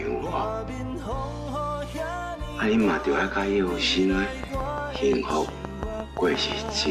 油哦！啊，你嘛着爱加油，心来幸福过日子